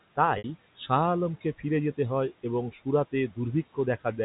তাই, শাহ আলমকে ফিরে যেতে হয় এবং সুরাতে দুর্ভিক্ষ দেখা